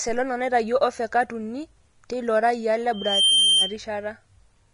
Barcelona naitayio ofe kat uni te ilo rayiaa le Brazil inarishata.